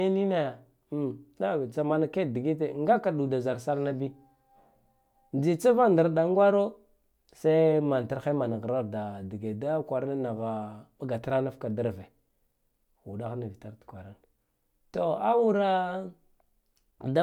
tsa manake digite nga ka ɗuda zarsarnabi jitsavandar ɗangwa ro tho manatarhe mana hra ɗa dige da kwaran naha bgatranfha da arve uɗah nivi tartkwarne to awra